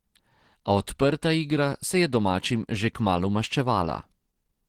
A odprta igra se je domačim že kmalu maščevala.